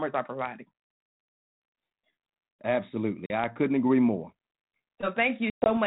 are providing. Absolutely. I couldn't agree more. So thank you so much.